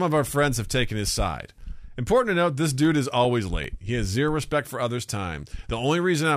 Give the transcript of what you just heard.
of our friends have taken his side. Important to note, this dude is always late. He has zero respect for others' time. The only reason I